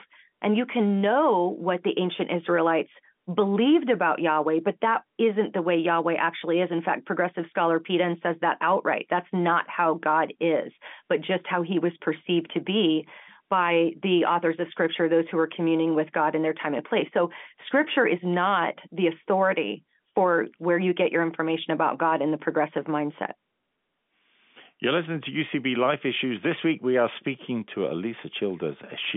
and you can know what the ancient Israelites believed about Yahweh, but that isn't the way Yahweh actually is. In fact, progressive scholar Pete Enns says that outright. That's not how God is, but just how he was perceived to be by the authors of scripture, those who were communing with God in their time and place. So scripture is not the authority for where you get your information about God in the progressive mindset. You're listening to UCB Life Issues. This week we are speaking to Alisa Childers. Uh, she,